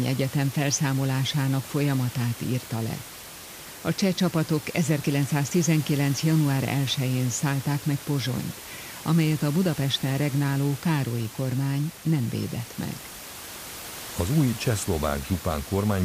Egyetem felszámolásának folyamatát írta le. A cseh csapatok 1919. január 1-én szállták meg Pozsonyt, amelyet a Budapesten regnáló Károlyi kormány nem védett meg. Az új csehszlovák zsupán